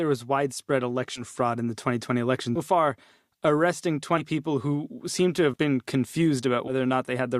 there was widespread election fraud in the 2020 election, far arresting 20 people who seem to have been confused about whether or not they had the